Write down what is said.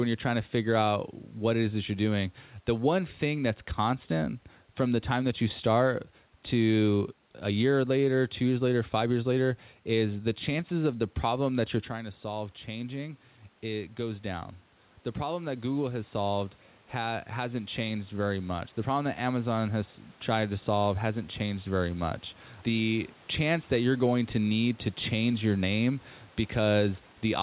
and you're trying to figure out what it is that you're doing, the one thing that's constant from the time that you start to a year later, two years later, five years later, is the chances of the problem that you're trying to solve changing, it goes down the problem that Google has solved ha- hasn't changed very much. The problem that Amazon has tried to solve hasn't changed very much. The chance that you're going to need to change your name because the